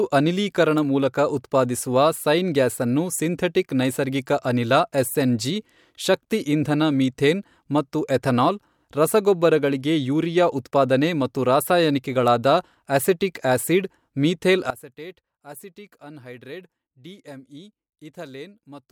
ಅನಿಲೀಕರಣ ಮೂಲಕ ಉತ್ಪಾದಿಸುವ syngas ಅನ್ನು ಸಿಂಥೆಟಿಕ್ ನೈಸರ್ಗಿಕ ಅನಿಲ ಎಸ್ಎನ್ ಜಿ, ಶಕ್ತಿ ಇಂಧನ ಮಿಥೇನ್ ಮತ್ತು ಎಥೆನಾಲ್, ರಸಗೊಬ್ಬರಗಳಿಗೆ ಯೂರಿಯಾ ಉತ್ಪಾದನೆ ಮತ್ತು ರಾಸಾಯನಿಕಗಳಾದ acetic acid, methyl acetate, acetic anhydride, DME, ethylene ಮತ್ತು